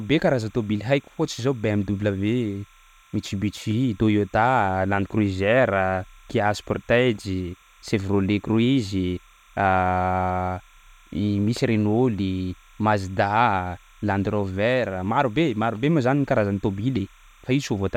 karaza tômbily haiko ogatsy zao: BMW, Mitsubishi, Toyota, Land Cruiser, Kia Sportage, Chevrolet Cruise, misy i- misy Renault i, Mazda, Land Rover. Marobe marobe moa zany ny karazany tôbily e fa io tsy ho